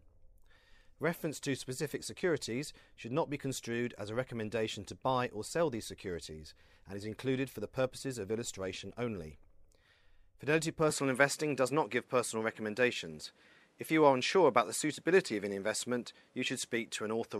Reference to specific securities should not be construed as a recommendation to buy or sell these securities and is included for the purposes of illustration only. Fidelity Personal Investing does not give personal recommendations. If you are unsure about the suitability of an investment, you should speak to an authorised